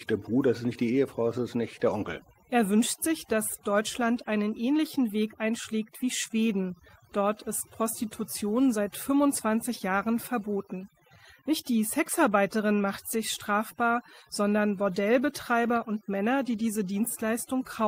nicht der Bruder, das ist nicht die Ehefrau, das ist nicht der Onkel. Er wünscht sich, dass Deutschland einen ähnlichen Weg einschlägt wie Schweden. Dort ist Prostitution seit 25 Jahren verboten. Nicht die Sexarbeiterin macht sich strafbar, sondern Bordellbetreiber und Männer, die diese Dienstleistung